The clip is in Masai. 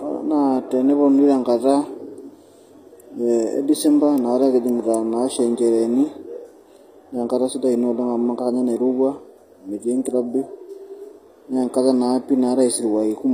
naa tenepuonuunui tenkata, ee disemba, inakata oshi kijing'ita enchereeni naa kisidai amu kirowua metiii enkijiape, naa keetae isiruai